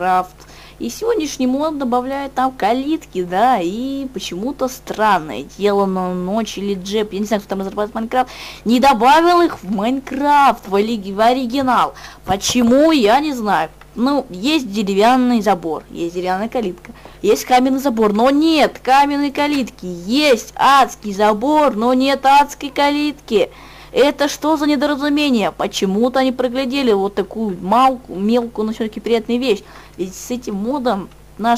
И сегодняшний мод добавляет там калитки, да, и почему-то странное дело, на ночь или джеп, я не знаю, кто там разрабатывает Майнкрафт, не добавил их в Майнкрафт, в, оли... в оригинал. Почему, я не знаю. Ну, есть деревянный забор, есть деревянная калитка, есть каменный забор, но нет каменной калитки, есть адский забор, но нет адской калитки. Это что за недоразумение? Почему-то они проглядели вот такую малку, мелкую, но все-таки приятную вещь. Ведь с этим модом